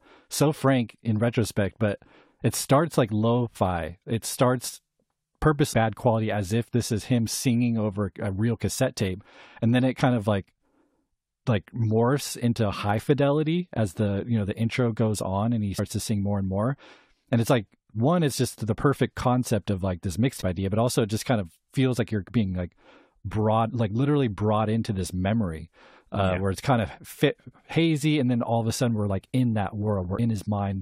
so frank in retrospect, but it starts like lo-fi. It starts purposely bad quality as if this is him singing over a real cassette tape and then it kind of like like morphs into high fidelity as the you know the intro goes on and he starts to sing more and more and it's like one it's just the perfect concept of like this mixtape idea but also it just kind of feels like you're being like brought, like literally brought into this memory uh, yeah. where it's kind of fit, hazy. And then all of a sudden we're like in that world. We're in his mind,